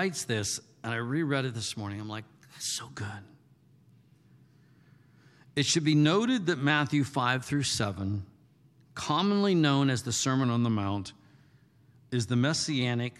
writes this, and I reread it this morning. I'm like, that's so good. It should be noted that Matthew 5 through 7, commonly known as the Sermon on the Mount, is the messianic